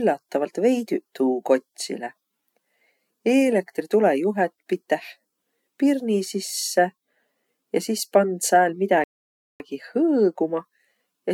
üllätävält veidüq tuu kotsilõ. Eelektri tulõ juhet piteh pirni sisse ja sis pand sääl midägiq hõõguma ja